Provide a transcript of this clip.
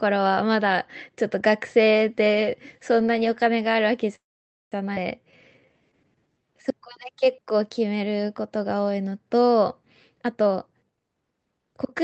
ころは、まだちょっと学生で、そんなにお金があるわけじゃなで、そこで結構決めることが多いのと、あと、国